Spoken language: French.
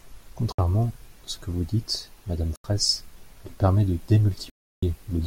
Contrairement ce que vous dites, madame Fraysse, elle permet de démultiplier le